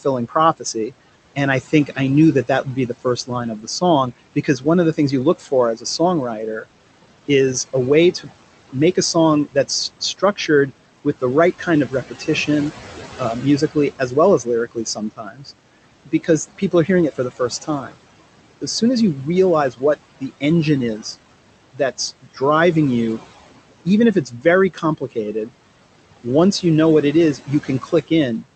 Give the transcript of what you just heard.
fulfilling prophecy. And I think I knew that that would be the first line of the song because one of the things you look for as a songwriter is a way to make a song that's structured with the right kind of repetition, uh, musically as well as lyrically sometimes, because people are hearing it for the first time. As soon as you realize what the engine is that's driving you, even if it's very complicated, once you know what it is, you can click in